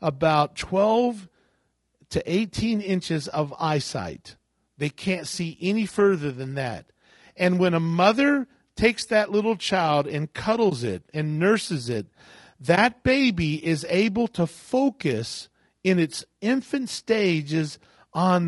about 12 to 18 inches of eyesight. They can't see any further than that. And when a mother takes that little child and cuddles it and nurses it, that baby is able to focus in its infant stages on